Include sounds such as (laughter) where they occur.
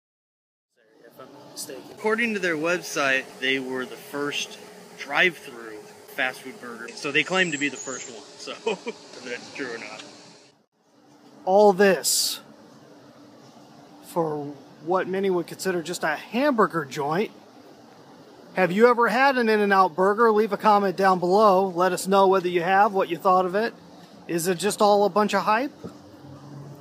Los Angeles area, if I'm not mistaken. According to their website, they were the first drive-through fast food burger. So they claim to be the first one. So (laughs) that's true or not. All this for what many would consider just a hamburger joint. Have you ever had an In-N-Out burger? Leave a comment down below. Let us know whether you have, what you thought of it. Is it just all a bunch of hype?